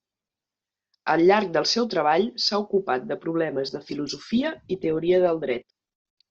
Al llarg del seu treball s'ha ocupat de problemes de filosofia i teoria del dret.